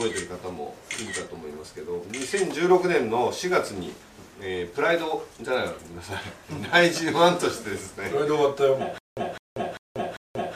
えてる方もいるかと思いますけど2016年の4月に、えー、プライドじゃないごめんなさい 内 g ンとしてですねプライド終わったよも